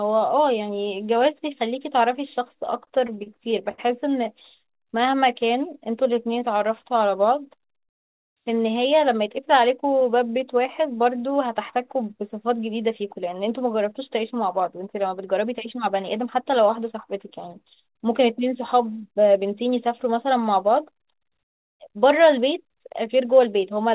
هو اه يعني الجواز بيخليكي تعرفي الشخص أكتر بكتير بحس إن مهما كان انتوا الاتنين اتعرفتوا على بعض في النهاية لما يتقفل عليكوا باب بيت واحد برضو هتحتكوا بصفات جديدة فيكوا لأن انتوا مجربتوش تعيشوا مع بعض وانت لما بتجربي تعيشي مع بني آدم حتى لو واحدة صاحبتك يعني ممكن اتنين صحاب بنتين يسافروا مثلا مع بعض بره البيت غير جوه البيت هما